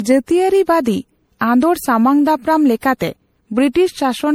ᱡᱟᱹᱛᱤᱭᱟᱹᱨᱤᱵᱟᱹᱫᱤ ᱟᱸᱫᱳᱲ ᱥᱟᱢᱟᱝᱫᱟᱯᱨᱟᱢ ᱞᱮᱠᱟᱛᱮ ᱵᱨᱤᱴᱤᱥ ᱥᱟᱥᱚᱱ